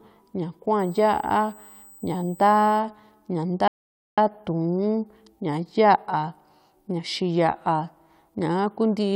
ña kua´na ya´a, ña ndaa, ña ndaa tuun, ña yà´a,ña xiya´a, ñaka kuntiso